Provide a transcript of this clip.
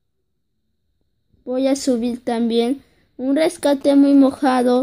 Voy a subir también un rescate muy mojado.